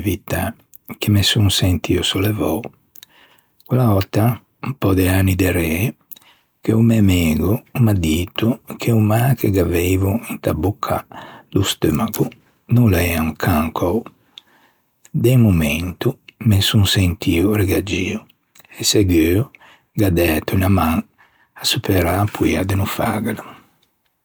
vitta che me son sentio sollevou. Quella òtta, un pö de anni derê che o mæ mego o m'à dito che o mâ che gh'aveivo inta bocca do steumago no l'ea un cancao. De un momento me son sentio reggagio e seguo gh'à dæto unna man à superâ a poia de no fâghela.